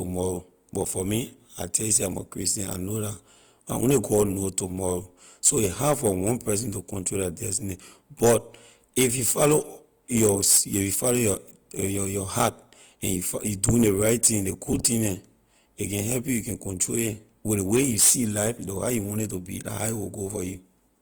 tomorrow but for me I tell you say i’m a christian I know la only god know tomorrow so a hard for one person to control la destiny but if you follow your se- if you follow your your your your heart and you fol- do ley right thing ley good thing neh a can help you, you can control it with ley way you see life ley way you want to be la how a will go for you.